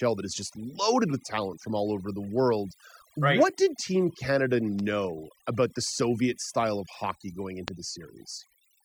that is just loaded with talent from all over the world. Right. What did Team Canada know about the Soviet style of hockey going into the series?